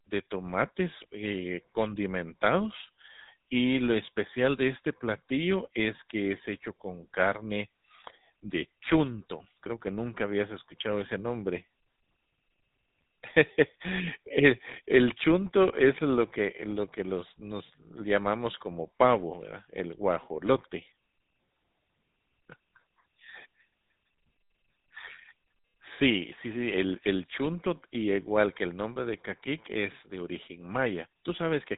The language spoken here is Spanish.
De tomates eh, condimentados. Y lo especial de este platillo es que es hecho con carne de chunto. Creo que nunca habías escuchado ese nombre. El el chunto es lo que lo que los nos llamamos como pavo, ¿verdad? El guajolote. Sí, sí, sí, el el chunto, y igual que el nombre de caquic, es de origen maya. Tú sabes que